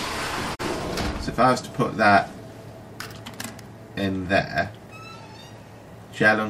So if I was to put that in there. Gel